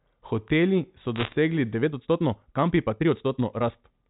Hoteli so dosegli devetodstotno, kampi pa triodstotno rast.